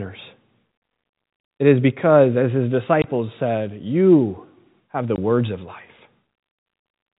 sinners? It is because, as his disciples said, you have the words of life.